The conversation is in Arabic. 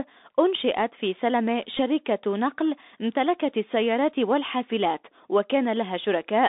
أنشئت في سلمة شركة نقل امتلكت السيارات والحافلات وكان لها شركاء